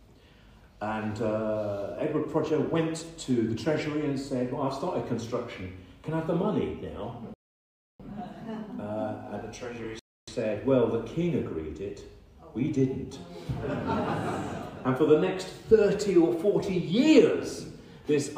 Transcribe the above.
And uh, Edward Proger went to the Treasury and said, Well, I've started construction can I have the money now? Uh, and the treasury said, Well, the king agreed it. We didn't. and for the next 30 or 40 years, this